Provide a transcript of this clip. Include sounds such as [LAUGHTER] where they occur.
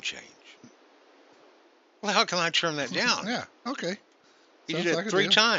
change? Well, how can I turn that down? [LAUGHS] yeah. Okay. He Sounds did it like three times.